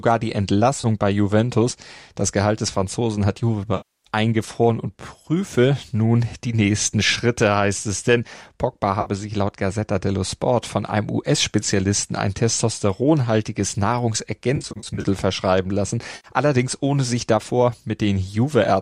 sogar die Entlassung bei Juventus. Das Gehalt des Franzosen hat Juve bereits eingefroren und prüfe nun die nächsten Schritte, heißt es. Denn Pogba habe sich laut Gazzetta dello Sport von einem US-Spezialisten ein testosteronhaltiges Nahrungsergänzungsmittel verschreiben lassen, allerdings ohne sich davor mit den Juve-Ärzten